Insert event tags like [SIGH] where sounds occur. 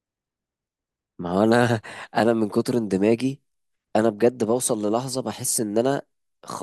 ما هو انا [LAUGHS] انا من كتر اندماجي انا بجد بوصل للحظة بحس ان انا